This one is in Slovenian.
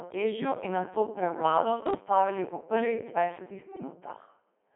ravnotežje in nato prevlado vzpostavili po prvih dvajsetih minutah.